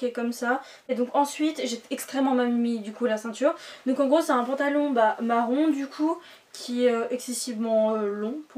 qui est comme ça. Et donc, ensuite, j'ai extrêmement mal mis du coup la ceinture. Donc, en gros, c'est un pantalon bah, marron, du coup, qui est excessivement long pour